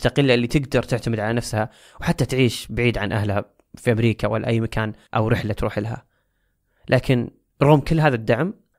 المستقله اللي تقدر تعتمد على نفسها وحتى تعيش بعيد عن اهلها في امريكا ولا اي مكان او رحله تروح لها لكن رغم كل هذا الدعم